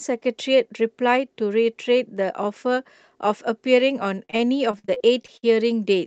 secretariat replied to reiterate the offer of appearing on any of the eight hearing dates